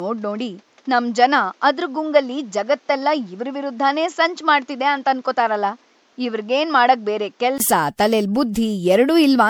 ನೋಡ್ನೋಡಿ ನಮ್ ಜನ ಅದ್ರ್‌ ಗುಂಗಲ್ಲಿ ಜಗತ್ತೆಲ್ಲ ಇವ್ರ್ ವಿರುದ್ಧನೇ ಸಂಚ್‌ ಮಾಡ್ತಿದೆ ಅಂತನ್ಕೊತಾರಲ, ಇವ್ರಿಗೇನ್‌ ‌ಮಾಡಕ್‌ ಬೇರೆ ಕೆಲ್ಸ, ತಲೆಲ್ ಬುದ್ಧಿ ಎರ್ಡೂ ಇಲ್ವಾಂತ!